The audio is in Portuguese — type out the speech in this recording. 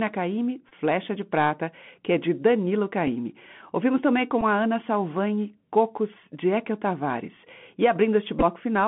Caime, Flecha de Prata, que é de Danilo Caime. Ouvimos também com a Ana Salvani, Cocos de Ekel Tavares. E abrindo este bloco final,